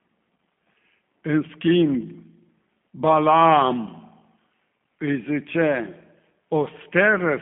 În schimb, Balaam îi zice, o steră